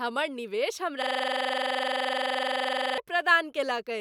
हमर निवेश हमरा प्रदान कयलक